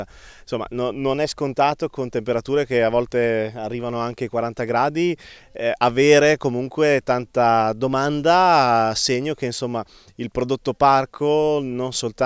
Insomma no, non è scontato con temperature che a volte arrivano anche ai 40 gradi eh, avere comunque tanta domanda segno che insomma il prodotto parco non soltanto